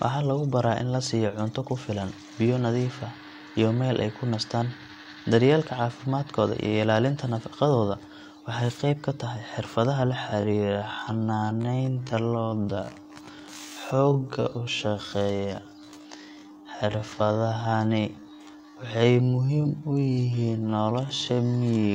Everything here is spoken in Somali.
Waxaa lagu baraa in la siiyo cunto ku filan, biyo nadiif ah, iyo meel ay ku nastaan. Daryeelka caafimaadkooda iyo ilaalinta nadaafaddooda waxay qayb ka tahay xirfadaha la xiriira xannaaneynta lo’da xoogga u shaqeeya. Xirfadahani waxay muhiim u yihiin nolosha miyiga